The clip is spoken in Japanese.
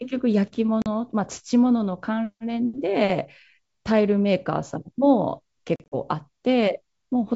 結局焼き物、まあ、土物の関連で、タイルメーカーさんも結構あって、もうほ